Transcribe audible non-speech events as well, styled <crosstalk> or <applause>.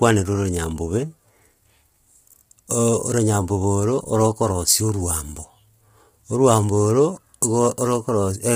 ororonyambe, <hesitation> oronyambobe oro orokosi orwambo, orwambo oro igo orokorosi